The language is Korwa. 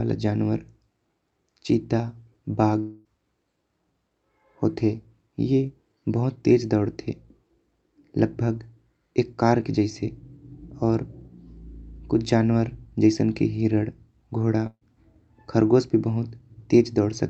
वाला जानवर चिता बाग होते। ए बहुत तेज दौड़ते लगभग एक कार के जैसे और कुछ जानवर जैसन ले। हिरण घोड़ा खरगोश भी बहुत तेज दौड़